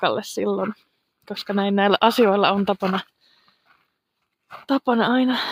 silloin, koska näin näillä asioilla on tapana, tapana aina